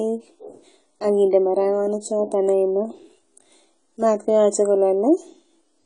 ak inde marakonik choton any maa, maat koyoche kolole